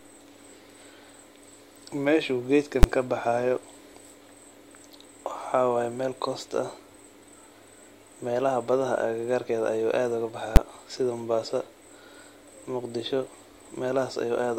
Meeshu gedkan kabaxayo waxa waye meel coast ah melaha aggarka badaa ayu gedkan kabaxa sida Mombasa, Muqdisho melahas ayu aad